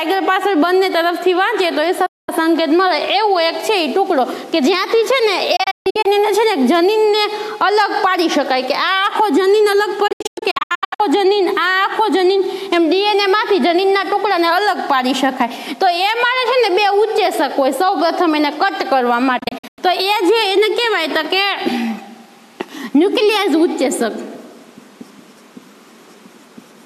આગળ પાછળ બંને તરફથી વાંચીએ તો એ સંકેત મળે એવો એક છે એ ટુકડો કે જ્યાંથી છે ને એ ડીએનએને છે ને જનીનને અલગ પાડી શકાય કે આ આખો જનીન અલગ પાડી શકે આ આખો જનીન આ આખો જનીન એમ ડીએનએમાંથી જનીનના ટુકડાને અલગ પાડી શકાય તો એ મારે છે ને બે ઉચ્ચેસક હોય સૌ પ્રથમ એને કટ કરવા માટે તો એ જે એને કહેવાય તો કે ન્યુક્લિયસ ઉચ્ચેસક